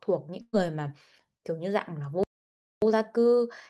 thuộc những người mà kiểu như dạng là vô gia cư thì người